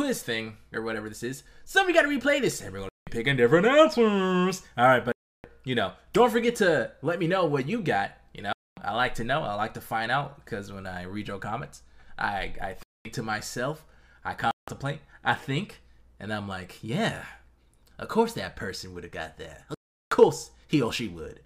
quiz thing, or whatever this is. So we gotta replay this, and we're gonna be picking different answers. Alright, but, you know, don't forget to let me know what you got. You know, I like to know, I like to find out, because when I read your comments, I, I think to myself, I contemplate, I think, and I'm like, yeah, of course that person would have got that. Of course he or she would.